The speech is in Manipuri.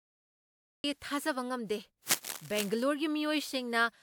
ꯑꯩꯅ ꯊꯥꯖꯕ ꯉꯝꯗꯦ! ꯕꯦꯡꯒꯂꯣꯔꯒꯤ ꯃꯤꯑꯣꯏꯁꯤꯡꯅ